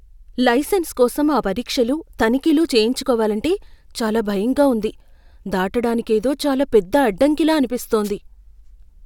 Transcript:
Licence కోసం ఆ పరీక్షలు, తనిఖీలు చేయించుకోవాలంటే చాలా భయంగా ఉంది. దాటడానికేదో చాలా పెద్ద అడ్డంకిలా అనిపిస్తోంది.